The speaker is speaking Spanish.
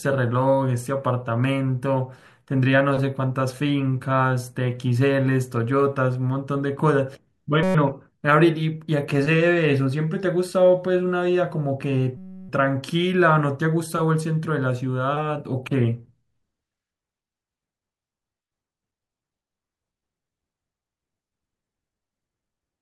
reloj, este apartamento, tendría no sé cuántas fincas, T X Ls, Toyotas, un montón de cosas. Bueno, Gabriel, ¿y, y a qué se debe eso? ¿Siempre te ha gustado pues una vida como que tranquila, no te ha gustado el centro de la ciudad o qué?